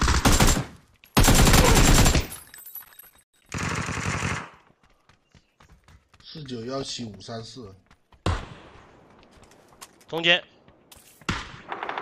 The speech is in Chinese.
四九幺七五三四，中间，